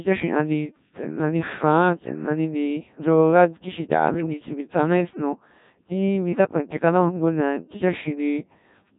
ticháxi̱han tsꞌe̱nani xran á tsꞌe̱nani nti droga á kixin táha mé tsjinkiṭsa nahí sino ti vida kue̱nté cada nkojnkoni na ticháxi̱n